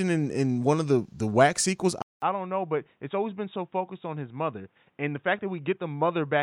in, in one of the, the wax sequels. I, I don't know, but it's always been so focused on his mother. And the fact that we get the mother back